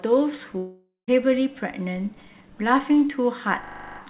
those who heavily pregnant laughing too hard